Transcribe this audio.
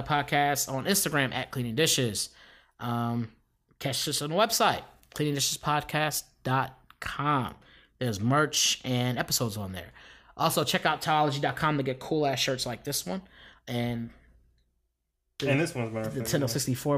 podcast on Instagram at Cleaning Dishes. Um, catch us on the website, cleaningdishespodcast.com. There's merch and episodes on there. Also, check out Tyology.com to get cool ass shirts like this one. And, the, and this one's my the Nintendo 64